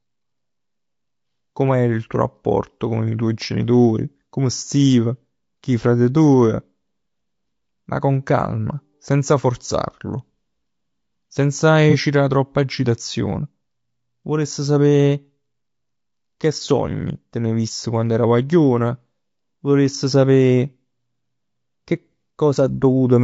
Come era il tuo rapporto con i tuoi genitori? Come stiv, cu 'e frat tuoj?". Ma con calma, senza forzarlo. Senz 'e c' dà tropp agitazione. Vuless sapè che sogni tenev iss quann era guaglion. Vuless sapè che cosa ha dovuto